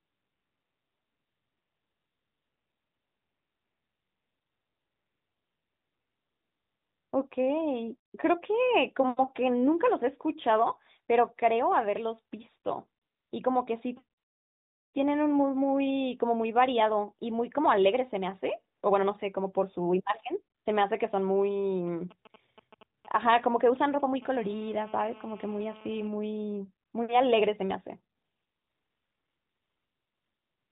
ok. Creo que como que nunca los he escuchado, pero creo haberlos visto. Y como que sí Tienen un mood muy, como muy variado y muy como alegre se me hace, o bueno, no sé, como por su imagen, se me hace que son muy, mm, ajá, como que usan ropa muy colorida, ¿sabes? Como que muy así, muy, muy alegre se me hace.